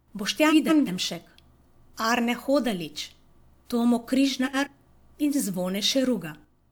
Boštjan Videmšek, Arne Hodalič, Tomo Križnar in Zvone Šeruga.